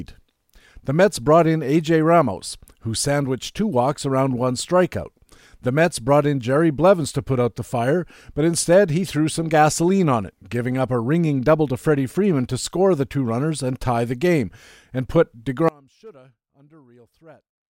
The Mets brought in A.J. Ramos, who sandwiched two walks around one strikeout. The Mets brought in Jerry Blevins to put out the fire, but instead he threw some gasoline on it, giving up a ringing double to Freddie Freeman to score the two runners and tie the game, and put DeGrom's